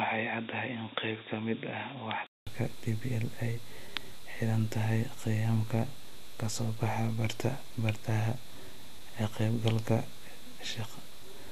Way caddahay in qayb ka mid ah waxtarka DPL ay ku xidhan tahay qiyamka ka soo baxa bartaha ee ka qaybgalka